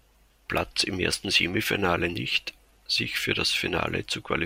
Platz im ersten Semifinale nicht, sich für das Finale zu